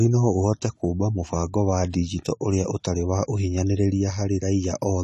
no ũhote kũũmba mũbango wa digito ũrĩa ũtarĩ wa ũhinyanĩrĩria na ũtarĩ wa ũhinyanĩrĩria harĩ raiya